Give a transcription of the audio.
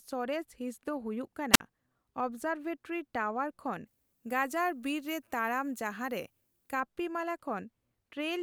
ᱥᱚᱨᱮᱥ ᱦᱤᱸᱥ ᱫᱚ ᱦᱩᱭᱩᱜ ᱠᱟᱱᱟ ᱚᱵᱽᱡᱟᱨᱵᱷᱮᱴᱨᱤ ᱴᱟᱣᱟᱨ ᱠᱷᱚᱱ ᱜᱟᱡᱟᱲ ᱵᱤᱨ ᱨᱮ ᱛᱟᱲᱟᱢ ᱡᱟᱦᱟᱸᱨᱮ ᱠᱟᱯᱯᱤᱢᱟᱞᱟ ᱠᱷᱚᱱ ᱴᱨᱮᱹᱭᱞ